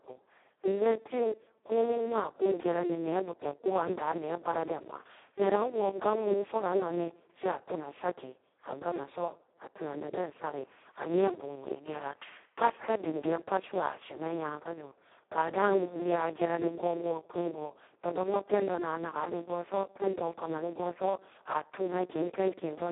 dem ga'aa tee komai ma koo jereni nebu pee ko an da nee bara den ma neran woo gam mum so an nan- nee sai a tunen sat kee a ga men so a tunan neden saa kee a yen bum wee jeren pat ka dem ga'an pat su'u a semen nya gka jum ka dan wee a jeren e ga'an keu goo ne dom ma pen don ma naka ne gu'an so pen don ka ma ree gu so a tunin kee pen kee don